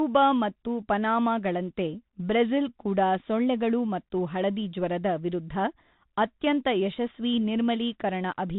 Cuba ಮತ್ತು ಪನಾಮಗಳಂತೆ, Brazil ಕೂಡ ಸೊಳ್ಳೆಗಳು ಮತ್ತು ಹಳದಿ ಜ್ವರದ ವಿರುದ್ಧ ಅತ್ಯಂತ ಯಶಸ್ವಿ ನಿರ್ಮಲೀಕರಣ